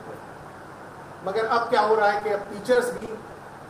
थे मगर अब क्या हो रहा है कि अब टीचर्स भी